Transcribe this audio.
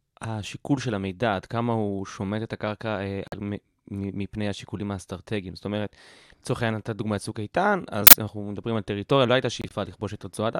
השיקול של המידע, עד כמה הוא שומט את הקרקע אה, על מפני השיקולים האסטרטגיים. זאת אומרת, לצורך העניין נתת דוגמא את צוק איתן, אז אנחנו מדברים על טריטוריה, לא הייתה שאיפה לכבוש את רצועת